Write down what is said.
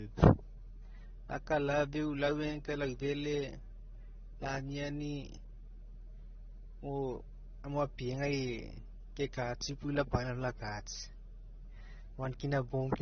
laka lafeu lauegekae laufele laniniani mo gamo apiegai kekatsi puo lapagai lalao lakatsi, one kina bomb keoma